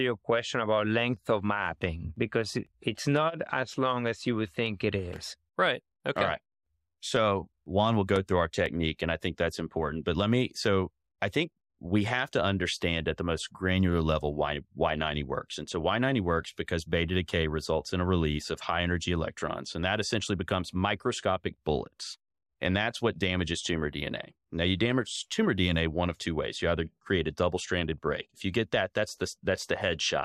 your question about length of mapping because it's not as long as you would think it is. Right. Okay. All right. So Juan will go through our technique, and I think that's important. But let me. So I think we have to understand at the most granular level why, Y90 works. And so Y90 works because beta decay results in a release of high energy electrons, and that essentially becomes microscopic bullets. And that's what damages tumor DNA. Now you damage tumor DNA one of two ways. You either create a double stranded break. If you get that, that's the that's the headshot,